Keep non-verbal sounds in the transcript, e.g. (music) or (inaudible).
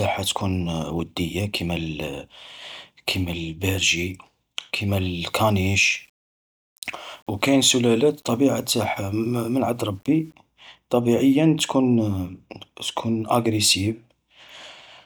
تاعها تكون (hesitation) ودية كيما ال- (hesitation) كيما البيرجي كيما الكانيش. وكاين سلالات الطبيعية تاعها م-من عد ربي طبيعيا تكون (hesitation) تكون اغريسيف،